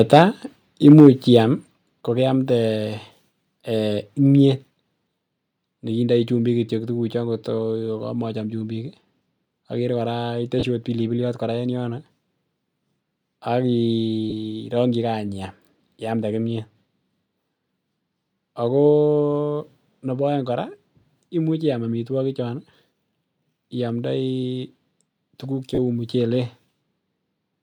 netai imuch iam ko keamde eh imiet neindoi chumbik kityok tukuchon kotko komochom chumbik kii okere Koraa iteshi ot pilipiliot en yono ak kii ronkigee anch iam iamde kimiet. Akoo nebo oeng koraa imuche I am omitwokik chon iomdoi tukuk cheu muchelek,